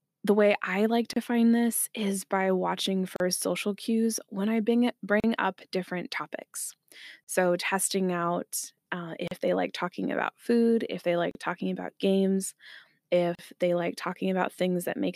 the way I like to find this is by watching for social cues when I bring, bring up different topics. So, testing out uh, if they like talking about food, if they like talking about games, if they like talking about things that make